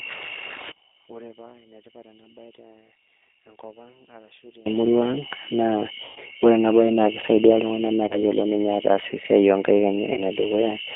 ore paa ene tipat ena bae tenkop ang ashu temurua ang naa kisaidia iltunganka metayiolo ataas esiai oo nkaik enye, ene dukuya